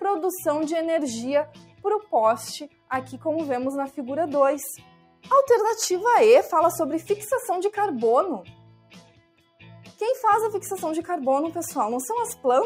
produção de energia para o poste, aqui como vemos na figura 2. alternativa E fala sobre fixação de carbono. Quem faz a fixação de carbono, pessoal, não são as